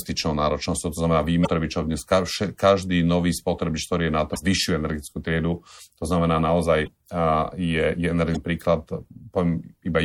investičnou náročnosťou, to znamená výmena spotrebičov. Dnes každý nový spotrebič, ktorý je na trhu, vyššiu energetickú triedu. To znamená naozaj je, je energeticky príklad, poviem iba